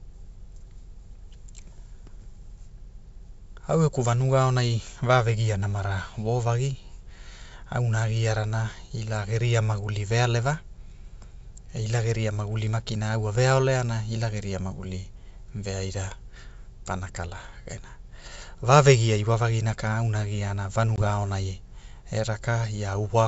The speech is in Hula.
Au geku vanuga aonai, va vagia namara, wovagi, auna a giarana, ila geria maguli vealeva, e ila geria maguli makina au a veaoleana ia geria maguli, veaira, pana kala gena, va ve gia iwa vagina ka ka auna a giana vanuga aonai, e raka ia au